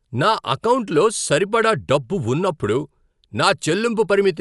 నా ఎకౌంటులో సరిపడా డబ్బు ఉన్నప్పుడు నా చెల్లింపు పరిమితిని